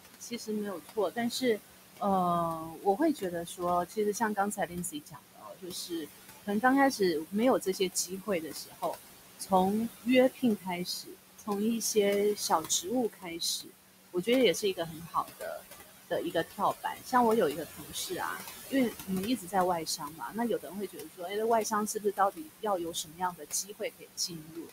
其实没有错，但是，呃，我会觉得说，其实像刚才 Lindsay 讲的，就是可能刚开始没有这些机会的时候，从约聘开始，从一些小职务开始，我觉得也是一个很好的的一个跳板。像我有一个同事啊，因为我们一直在外商嘛，那有的人会觉得说，哎，外商是不是到底要有什么样的机会可以进入？